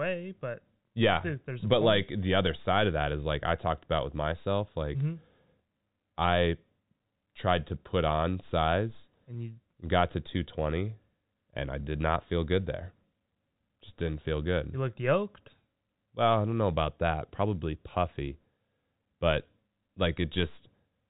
way, but yeah. there's but like the other side of that is like I talked about with myself, like mm-hmm. I tried to put on size and you got to 220 and I did not feel good there. Just didn't feel good. You looked yoked. Well, I don't know about that. Probably puffy, but like it just,